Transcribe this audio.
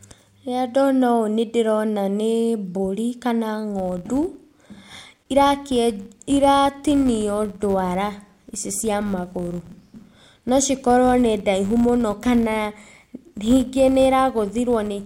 Rĩrĩa ndona ũũ ndĩrona nĩ mbũri, kana ng'ondu, irakĩ iratinio ndwara ici cia magũrũ. No cikorwo nĩ ndaihu mũno, kana rĩngĩ nĩragũthirwo nĩ